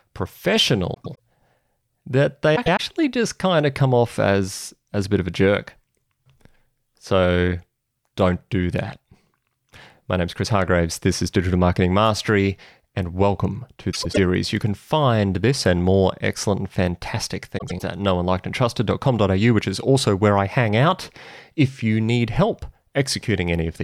professional that they actually just kind of come off as as a bit of a jerk. So don't do that. My name's Chris Hargraves. This is Digital Marketing Mastery, and welcome to the series. You can find this and more excellent and fantastic things at knownlikedandtrusted.com.au, which is also where I hang out if you need help executing any of